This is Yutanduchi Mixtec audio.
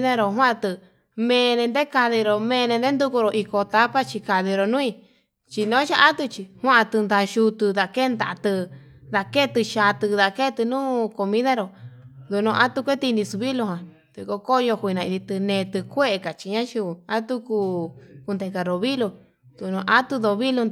matuu nede nekanero mene nendikoro iko tapa xhikadero nui, chinoyatu chí njuan atun nayutu ndaken ndatuu ndaketui xhatuu nakete nuu comidaro dunuu atu kuti, idixu viluu ján tekokoyo ita nguitine'e tuu kue chinaxhinguo tuuku kundekanu vilo'o ndono atuu novilu